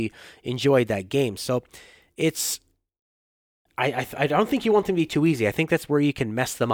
enjoyed that game. So it's. I, I, I don't think you want them to be too easy. I think that's where you can mess them